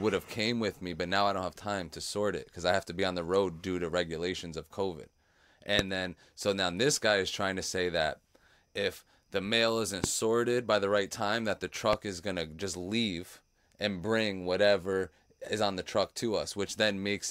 would have came with me, but now I don't have time to sort it cuz I have to be on the road due to regulations of COVID. And then so now this guy is trying to say that if the mail isn't sorted by the right time that the truck is going to just leave and bring whatever is on the truck to us, which then makes